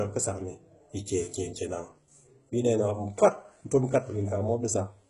mop kɨ sak ni kiyen kiyen kiyen kenan. Mbi dee ni mop kam mu put mu kat pikinkam mu mop di sak,